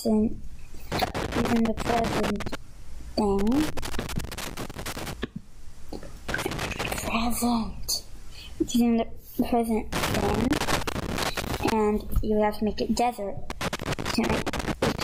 using the present thing. Present. Using the present thing. And you have to make it desert. So it's